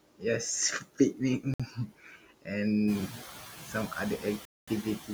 yes picnic and some other activities